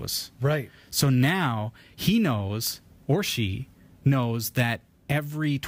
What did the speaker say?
knows. Right. So now he knows, or she knows, that every